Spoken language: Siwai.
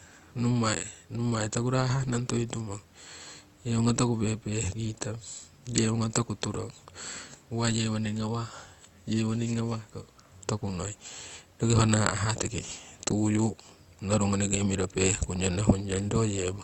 nommai. Nommai toku rahah nong tui tumong yewogo toku pehpeh kitong yewogo toku turong uwa yewoning ngawha, yewoning ngawahko toku noi roki ho nahah tuyu noru ngoniki imiro pehkung yong nohung yong ro yewo